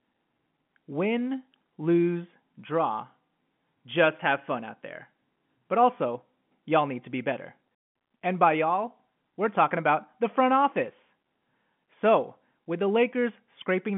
win, lose, draw, just have fun out there. But also, y'all need to be better. And by y'all, we're talking about the front office. So, with the Lakers scraping